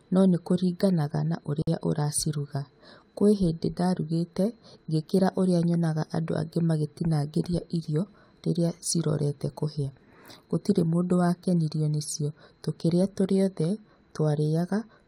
no nĩkuringanaga na ũrĩa ũraciruga. Kwĩ hĩndĩ ndarugĩte ngĩkĩra ũria nyonaga andũ angĩ magĩtinangĩria irio rĩrĩa cirorete kũhĩa. Gũtirĩ mũndũ wakenirio nĩ cio. Tũkĩrĩa tũrĩ othe, twarĩaga